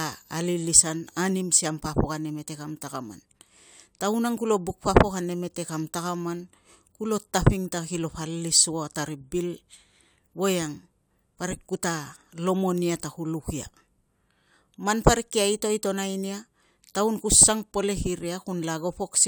alilisan anim as kam papok ane mete kam takaman. Taun ang kulo buk papok ane mete kam takaman, kulo taping ta kilopo alis ua ta ri bil, voiang parik kuta lomon ia ta ku luk ia. Man parik kia itoitonai nia, taun ku sang pelek iria kunlapo ago pok si